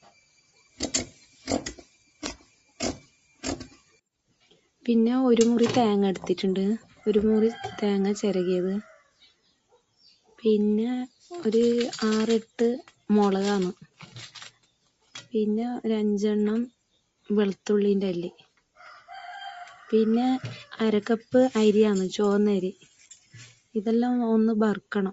പിന്നെ ഒരു മുറി തേങ്ങ എടുത്തിട്ടുണ്ട് ഒരു മുറി തേങ്ങ ചിരകിയത് പിന്നെ ഒരു ആറെട്ട് മുളകാണ് പിന്നെ ഒരു അഞ്ചെണ്ണം വെളുത്തുള്ളീൻ്റെ അല്ലി പിന്നെ അരക്കപ്പ് അരിയാണ് ചുവന്ന അരി ഇതെല്ലാം ഒന്ന് വറുക്കണം